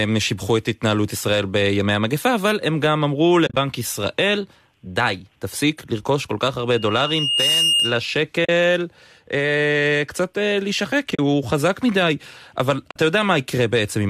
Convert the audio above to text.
והם שיבחו את התנהלות ישראל בימי המגפה, אבל הם גם אמרו לבנק ישראל, די, תפסיק לרכוש כל כך הרבה דולרים, תן לשקל אה, קצת אה, להישחק, כי הוא חזק מדי. אבל אתה יודע מה יקרה בעצם אם